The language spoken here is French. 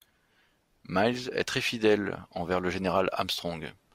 Miles est très fidèle envers le Général Armstrong